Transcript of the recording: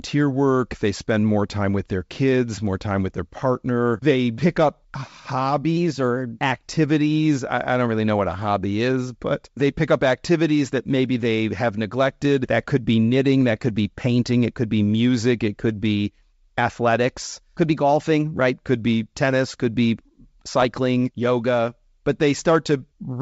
work. They spend more time with their kids, more time with their partner. They pick up hobbies or activities. I, I, don't really know what a hobby is, but they pick up activities that maybe they have neglected. That could be knitting, that could be painting, it could be music, it could be athletics, could be golfing, right? Could be tennis, could be cycling, yoga. But they start to